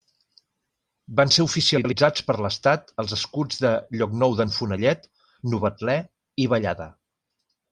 Van ser oficialitzats per l'Estat els escuts de Llocnou d'en Fenollet, Novetlè i Vallada.